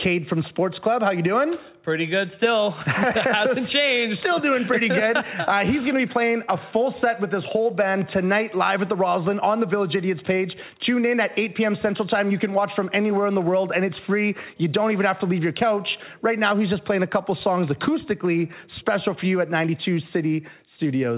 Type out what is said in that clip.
Kade from Sports Club. How you doing? Pretty good still. Hasn't changed. Still doing pretty good. Uh, he's going to be playing a full set with his whole band tonight live at the Roslyn on the Village Idiots page. Tune in at 8 p.m. Central Time. You can watch from anywhere in the world and it's free. You don't even have to leave your couch. Right now, he's just playing a couple songs acoustically special for you at 92 CITI Studios.